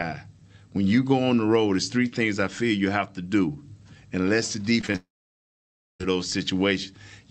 guy. When you go on the road, there's three things I feel you have to do. Unless the defense of those situations,